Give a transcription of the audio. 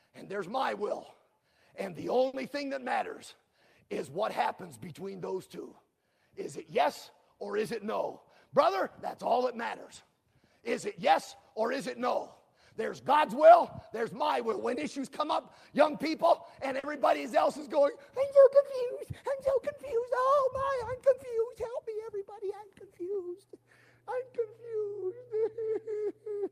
and there's my will. And the only thing that matters is what happens between those two. Is it yes or is it no? Brother, that's all that matters. Is it yes or is it no? There's God's will, there's my will. When issues come up, young people and everybody else is going, I'm so confused. I'm so confused. Oh my, I'm confused. Help me, everybody. I'm confused. I'm confused.